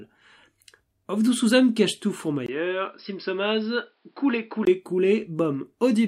Ofdou Suzanne cache Simsomaz, Coulé Coulé Coulé, Bom